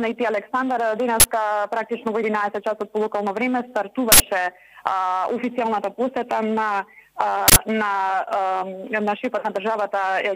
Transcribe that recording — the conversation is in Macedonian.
и ти Александар, денеска практично во 11 часот по локално време стартуваше а, официјалната посета на на на шипот на државата